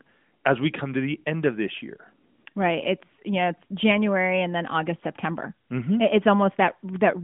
as we come to the end of this year? Right. It's you know it's January and then August, September. Mm-hmm. It's almost that that